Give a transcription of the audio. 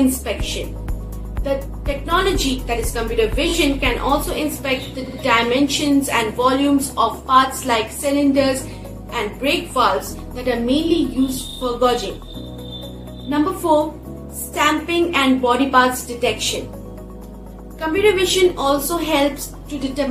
inspection. The technology that is computer vision can also inspect the dimensions and volumes of parts like cylinders and brake valves that are mainly used for gauging. Number 4. Stamping and body parts detection. Computer vision also helps to